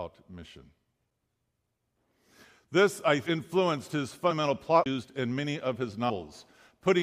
mission. This, I influenced his fundamental plot used in many of his novels, putting